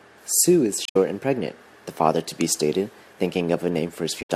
"Sue is short and pregnant", the father-to-be stated, thinking of a name for his